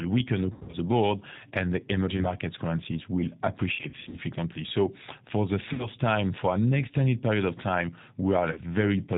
weaken across the board, and the emerging Emerging markets currencies will appreciate significantly. So for the first time, for an extended period of time, we are very